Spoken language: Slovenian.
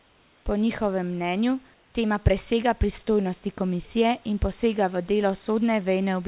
Po njihovem mnenju tema presega pristojnosti komisije in posega v delo sodne veje